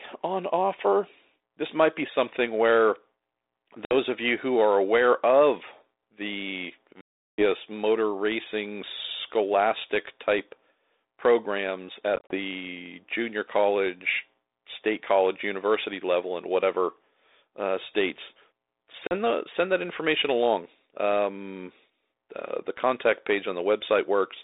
on offer. This might be something where those of you who are aware of the various motor racing scholastic type programs at the junior college, state college, university level, and whatever uh, states, send the send that information along. Um, uh, the contact page on the website works.